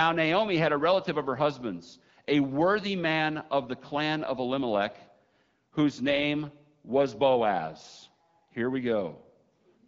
Now Naomi had a relative of her husband's, a worthy man of the clan of Elimelech, whose name was Boaz. Here we go.